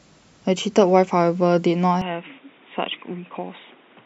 A cheated wife however did not have such recourse